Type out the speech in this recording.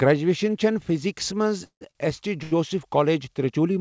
graduation چھنٖی فزِکسس منٛز S T Joseph college Tiruchirappalli